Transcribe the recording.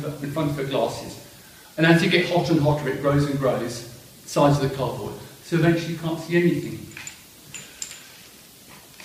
front of, in front of her glasses. And as you get hotter and hotter, it grows and grows, the size of the cardboard. So eventually you can't see anything.